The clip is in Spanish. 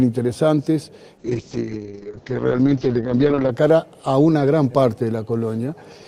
interesantes, este, que realmente le cambiaron la cara a una gran parte de la colonia